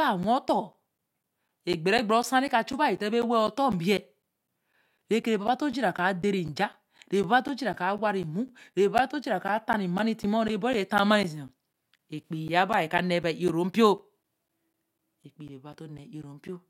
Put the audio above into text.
ba won oton, egbere gbere osa reka chu ba tite bo we-l o don mbei, re k ere baba too jira koo a de re nja re baba too jira koo a wa re mo, re baba too jira koo atare ma-ni tima o re ke bo re ta-n mani tima epeii ya ba eka na ba eoro npei epeii re baba too nee eoro npio.